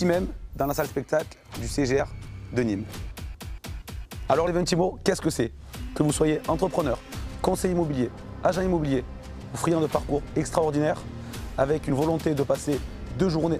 même, dans la salle spectacle du CGR de Nîmes. Alors l'Eventimo, qu'est-ce que c'est Que vous soyez entrepreneur, conseiller immobilier, agent immobilier ou friand de parcours extraordinaire, avec une volonté de passer deux journées